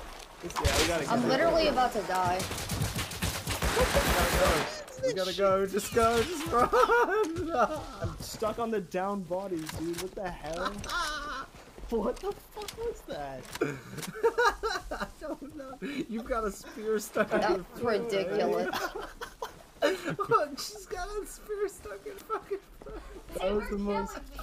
Yeah, we gotta go. I'm literally about to die we gotta go, just go, just run! I'm stuck on the down bodies, dude, what the hell? what the fuck was that? I don't know. You've got a spear stuck in your That's ridiculous. oh, she's got a spear stuck in fucking foot. That was the most